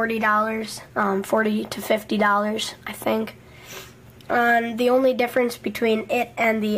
$40, um, 40 to $50, I think. And um, the only difference between it and the